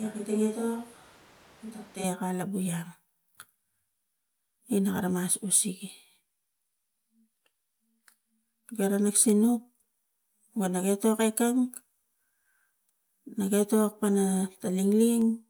kating etok e tektek alabu ian ina kara mas usege. Gara u sinuk wana etok ekeng na ge tok pana ta lingling